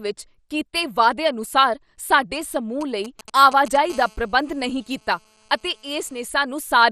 ਵਿੱਚ ਕੀਤੇ ਵਾਅਦੇ ਅਨੁਸਾਰ ਸਾਡੇ ਸਮੂਹ ਲਈ ਆਵਾਜਾਈ ਦਾ ਪ੍ਰਬੰਧ ਨਹੀਂ ਕੀਤਾ ਅਤੇ ਇਸ ਨੇ ਸਾਨੂੰ ਸਾਰਿਆਂ